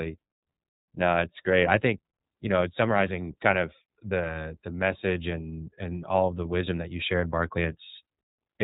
No, it's great. I think you know, summarizing kind of the the message and and all of the wisdom that you shared, Barclay, it's